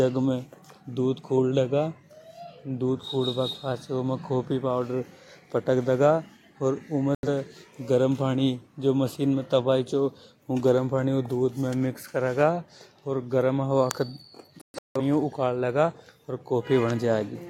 जगे दूध खुड लेगा। दूध खुड बा के पचे उमे काफी पावडर पटक देगा। ओर गरम हवा से यूनिय अकाल लेवे अर कॉफी बन जागी।